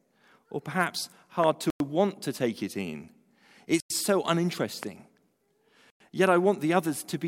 or perhaps hard to want to take it in. It's so uninteresting. Yet I want the others to be